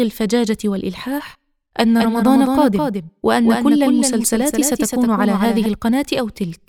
الفجاجه والالحاح ان رمضان قادم وان كل المسلسلات ستكون على هذه القناه او تلك